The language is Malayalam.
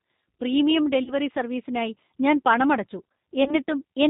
! പ്രീമിയം ഡെലിവറി സർവീസിനായി ഞാൻ പണമടച്ചു, എന്നിട്ടും